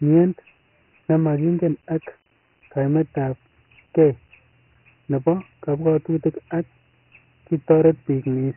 mnyend nemakingen ak kaimet ab kei nebo kabwatutik ak.kitoret bik missing.